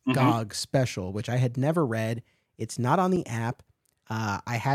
mm-hmm. Gog special, which I had never read. It's not on the app. Uh, I had